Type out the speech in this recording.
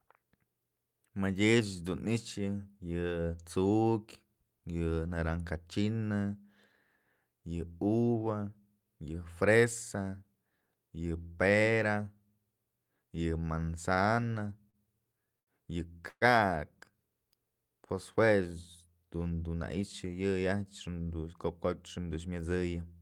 Madyë ëch dun i'ixë yë tsu'ukyë, yë naranja china, yë uva, yë fresa, yë pera, yë manzana, yë ka'akë, pues juëch dun dun na i'ixë yëya ajtyë kopkotyë xi'im dun myësëyëp.